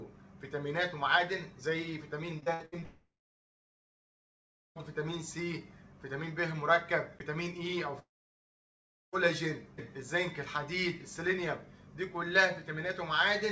فيتامينات ومعادن زي فيتامين د امتى فيتامين سي فيتامين ب مركب فيتامين اي او الكولاجين الزنك الحديد السيلينيوم دي كلها فيتامينات ومعادن